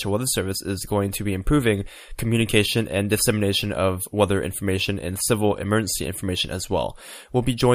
Weather Service is going to be improving communication and dissemination of weather information and civil emergency information as well. We'll be joined